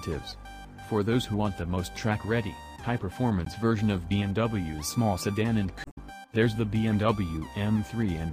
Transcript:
For those who want the most track-ready, high-performance version of BMW's small sedan and coupe, there's the BMW M3 and